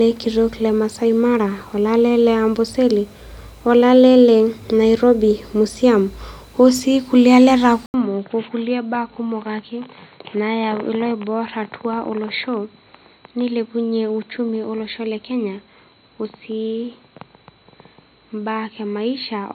kitok le Maasai Mara, olale le Amboseli olale le Nairobi Museum, o sii kulie aleta kumok o kulie baa kumok ake nayau iloibor atua olosho, neilepunye uchumi olosho le Kenya o sii mbaa e maisha